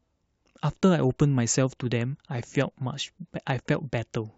after I opened myself to them I felt much bad I felt better